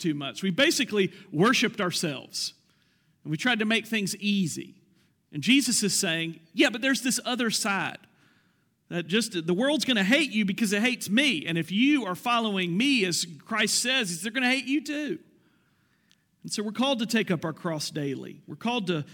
too much. We basically worshiped ourselves and we tried to make things easy. And Jesus is saying, yeah, but there's this other side. Uh, just the world's going to hate you because it hates me. And if you are following me, as Christ says, they're going to hate you too. And so we're called to take up our cross daily. We're called to